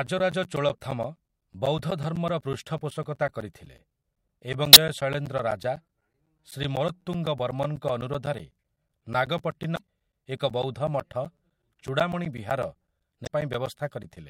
ରାଜରାଜ ଚୋଳ ପ୍ରଥମ, ବୌଦ୍ଧଧର୍ମର ପୃଷ୍ଠପୋଷକତା କରିଥିଲେ ଏବଂ ଶୈଳେନ୍ଦ୍ର ରାଜା, ଶ୍ରୀ ମରୋତ୍ତୁଙ୍ଗବର୍ମନଙ୍କ ଅନୁରୋଧରେ ନାଗପଟ୍ଟିନମରେ ଏକ ବୌଦ୍ଧ ମଠ, ଚୂଡାମଣି ବିହାର, ପାଇଁ ବ୍ୟବସ୍ଥା କରିଥିଲେ ।